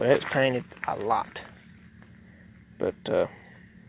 it's painted a lot. But uh,